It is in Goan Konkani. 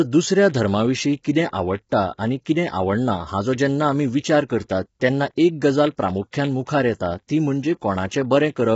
दुसऱ्या धर्माविशीं कितें आवडटा आनी कितें आवडना हाचो जेन्ना आमी विचार करतात तेन्ना एक गजाल प्रामुख्यान मुखार येता ती म्हणजे कोणाचें बरें करप,